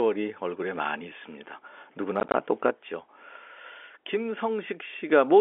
세월이 얼굴에 많이 있습니다. 누구나 다 똑같죠. 김성식 씨가 모두